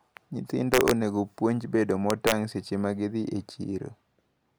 Nyithindo onego opuonj bedo maotang` seche magidhi e chiro.